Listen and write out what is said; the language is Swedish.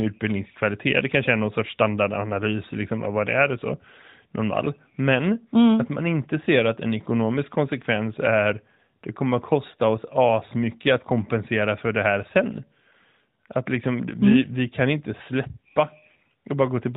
med utbildningskvalitet, det kanske är någon sorts standardanalys liksom, av vad det är och så, någon mall. Men mm. att man inte ser att en ekonomisk konsekvens är, det kommer att kosta oss asmycket att kompensera för det här sen. Att liksom, mm. vi, vi kan inte släppa och bara gå